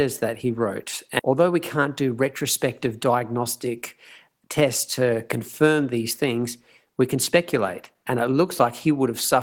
that he wrote. although we can't do retrospective diagnostic tests to confirm these things, we can speculate and it looks like he would have